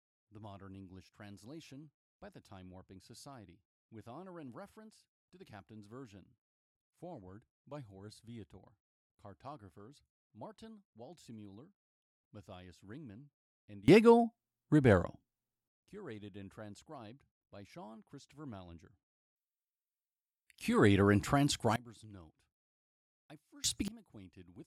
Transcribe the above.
The modern English translation by the Time Warping Society, with honor and reference to the captain's version. Forward by Horace Viator. Cartographers Martin Waldseemüller, Matthias Ringman, and Diego Ribeiro. Curated and transcribed by Sean Christopher Mallinger. Curator and Transcriber's Note I first became acquainted with